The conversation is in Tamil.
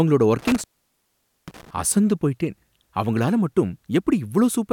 அவங்களோட வொர்கிங் அசந்து போயிட்டேன்! அவங்களால மட்டும் எப்படி இவ்ளோ சூப்பரா